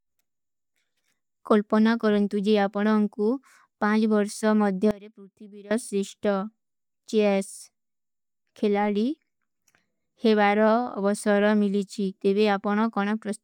କୌଲପନା କରଣ ତୁଝେ ଆପନା ଅଂକୋ ପାଁଚ ବରସା ମଧ୍ଯାରେ ପୂର୍ଥୀ ଵିରସ ସିଷ୍ଟା ଚେସ ଖେଲାଲୀ ହେବାରା ଅବସାରା ମିଲୀଚୀ ଦେଵେ ଆପନା କାନା